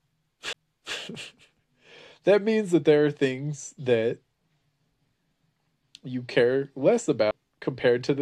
that means that there are things that you care less about compared to the